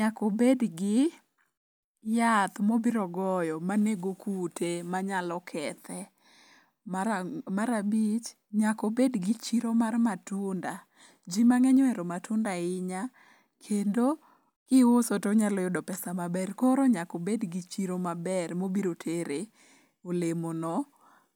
nyakobedgi yath mobirogoyo manego kute manyalo kethe. Mar abich, nyakobedgi chiro mar matunda, ji mang'eny ohero matunda ahinya kendo kiuso tonyalo yudo pesa maber koro nyakobedgi chiro maber mobiro tere olemono